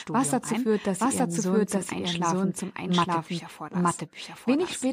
ein, was dazu führt, dass sie ihrem Sohn zum Einschlafen Mathebücher vorlas.